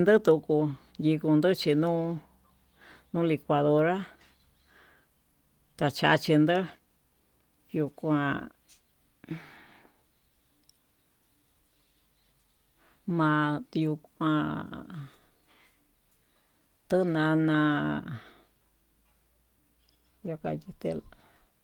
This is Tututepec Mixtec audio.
tukuu chikondo chino'o licuadora tachachin ndo'ó yuu kuán, mayio kuan tuu nana yokayii tela'a.